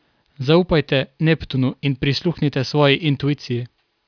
Zaupajte Neptunu in prisluhnite svoji intuiciji.